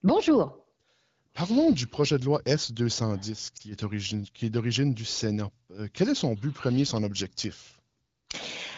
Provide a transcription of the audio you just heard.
Bonjour. Parlons du projet de loi S-210 qui est d'origine du Sénat. Euh, quel est son but premier, son objectif?